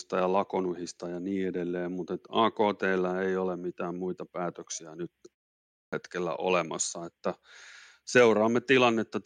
ja lakonuhista ja niin edelleen, mutta et AKTllä ei ole mitään muita päätöksiä nyt hetkellä olemassa, että seuraamme tilannetta